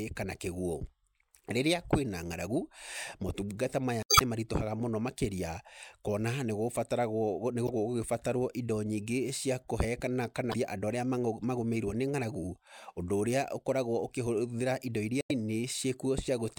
kana kĩguũ. Rĩrĩa kwĩna ng'aragu, motungata maya nĩ maritũhaga mũno makĩria, kuona nĩ gũbataragwo, nĩ gũkoragwo gũgĩbatarwo indo nyingĩ cia kũhe kana kana gũteithia andũ arĩa magomeirwo nĩ ng'aragu. Ũndũ ũrĩa ũkoragwo ũkĩhũthĩra indo irĩa nini ciĩ kuo cia